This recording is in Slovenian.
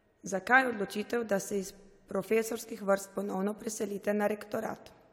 Zakaj odločitev, da se iz profesorskih vrst ponovno preselite na rektorat?